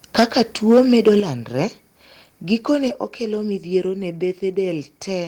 Kaka tuo medo landre, gikone okelo midhiero ne bethe del tee.